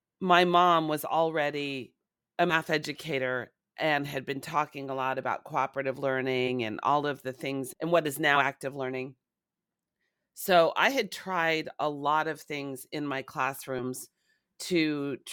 my mom was already a math educator and had been talking a lot about cooperative learning and all of the things and what is now active learning. So I had tried a lot of things in my classrooms to